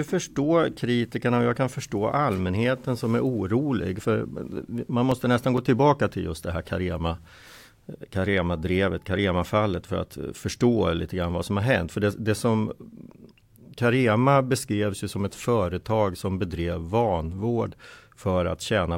förstå kritikerna och jag kan förstå allmänheten som är orolig. För man måste nästan gå tillbaka till just det här Carema Carema-drevet, Carema-fallet för att förstå lite grann vad som har hänt. För det, det som Carema beskrevs ju som ett företag som bedrev vanvård för att tjäna